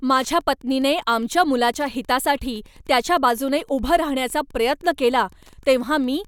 माझ्या पत्नीने आमच्या मुलाच्या हितासाठी त्याच्या बाजूने उभं राहण्याचा प्रयत्न केला तेव्हा मी